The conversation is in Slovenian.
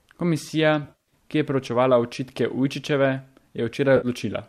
Komisija, ki je proučevala očitke Ujčičeve, je včeraj odločila.